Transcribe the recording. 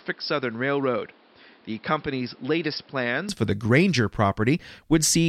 Southern Railroad. The company's latest plans for the Granger property would see